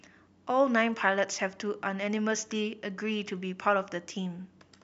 all nine pilots have to unanimously agree to be part of the team